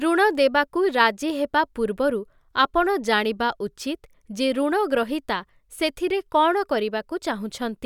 ଋଣ ଦେବାକୁ ରାଜି ହେବା ପୂର୍ବରୁ, ଆପଣ ଜାଣିବା ଉଚିତ୍ ଯେ ଋଣଗ୍ରହୀତା ସେଥିରେ କ'ଣ କରିବାକୁ ଚାହୁଁଛନ୍ତି ।